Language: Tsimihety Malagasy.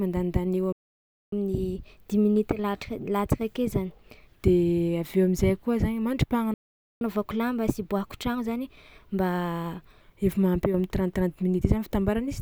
mandanindany eo amin'ny dix minutes latrak- latsaka ake zany de avy eo am'zay koa zany mandrapagnanaovako lamba sy hiboàhako tragno zany mba efa mahampy eo am'trente trente minutes eo zany fitambaran'izy